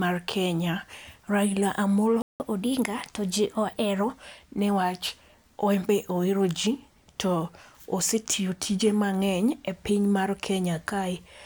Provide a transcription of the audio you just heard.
mar Kenya. Raila Amolo Odinga to ji ohero newach enbe ohero ji to osetiyo tije mang’eny e piny mar kenya kae.